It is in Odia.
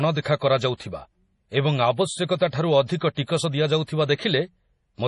ଅଣଦେଖା କରାଯାଉଥିବା ଏବଂ ଆବଶ୍ୟକତାଠାରୁ ଅଧିକ ଟିକସ ଦିଆଯାଉଥିବା ଦେଖିଲେ